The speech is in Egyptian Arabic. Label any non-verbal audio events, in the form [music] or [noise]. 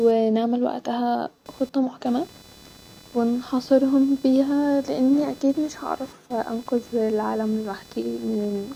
[hesitation] نعمل واقتها خطه محكمه ونحا-صرهم بيها لاني اكيد مش عرف [hesitation] انقذ العالم لوحدي م-ن